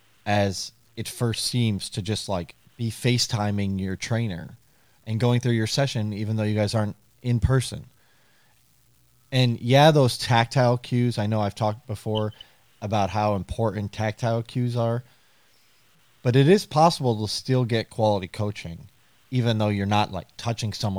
as it first seems to just like be FaceTiming your trainer and going through your session, even though you guys aren't in person. And yeah, those tactile cues, I know I've talked before about how important tactile cues are, but it is possible to still get quality coaching even though you're not like touching someone